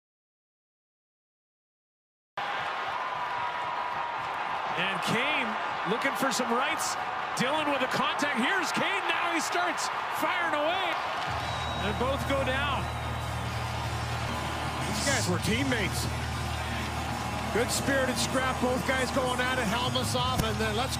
And Kane looking for some rights. Dillon with a contact. Here's Kane now. He starts firing away. And both go down. These guys were teammates. Good spirited scrap. Both guys going at it, helmets off, and then let's